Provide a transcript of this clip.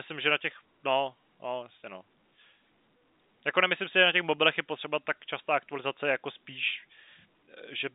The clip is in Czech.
nemyslím, že na těch, no, no, jasně no. Jako nemyslím si, že na těch mobilech je potřeba tak častá aktualizace, jako spíš, že